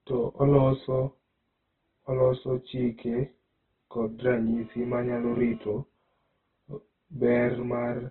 To oloso chike kod ranyisi manyalo rito ber mar